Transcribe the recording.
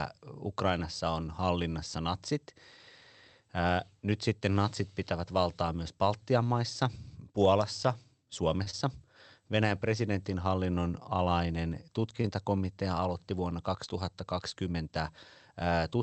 Ukrainassa on hallinnassa natsit. Nyt sitten natsit pitävät valtaa myös Baltian maissa, Puolassa, Suomessa. Venäjän presidentin hallinnon alainen tutkintakomitea aloitti vuonna 2020